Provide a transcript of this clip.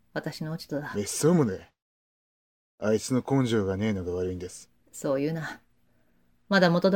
私の落ち度だ。めっそうもね。あいつの根性がねえのが悪いんです。そう言うな。まだ元取